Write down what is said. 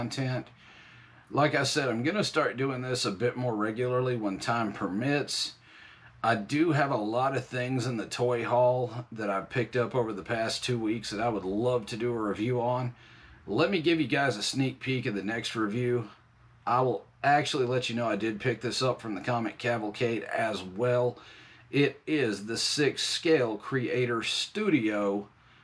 content. Like I said, I'm going to start doing this a bit more regularly when time permits. I do have a lot of things in the toy haul that I've picked up over the past two weeks that I would love to do a review on. Let me give you guys a sneak peek of the next review. I will actually let you know I did pick this up from the comic Cavalcade as well. It is the six scale creator studio